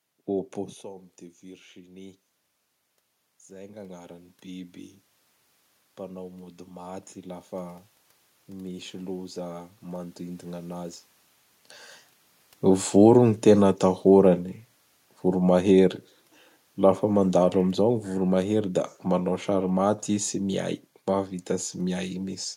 Aupossum de Virginie. Zay gn agnaran biby mpanao mody maty lafa misy loza mandindogna anazy. Gny voro gn tena atahorany, Voromahery. Lafa mandalo amin'izao gny voromahery da manao sary maty i tsy miay. Mahavita tsy miay mintsy.